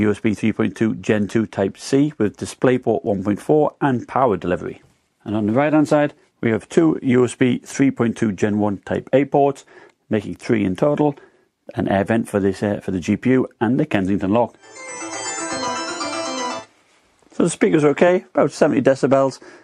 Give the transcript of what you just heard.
USB 3.2 Gen 2 Type C with DisplayPort 1.4 and power delivery. And on the right hand side, we have two USB 3.2 Gen 1 Type A ports, making three in total, an air vent for this uh, for the GPU and the Kensington lock. So the speakers are okay, about 70 decibels,